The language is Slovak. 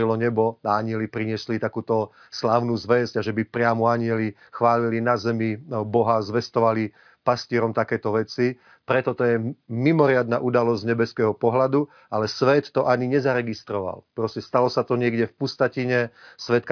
nebo a anieli priniesli takúto slávnu zväzť a že by priamo anieli chválili na zemi e, Boha, zvestovali pastierom takéto veci. Preto to je mimoriadná udalosť z nebeského pohľadu, ale svet to ani nezaregistroval. Proste stalo sa to niekde v pustatine, svetkami